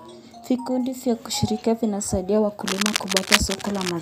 Vikundi vya ushirika vinasaidia wakulima kupata soko la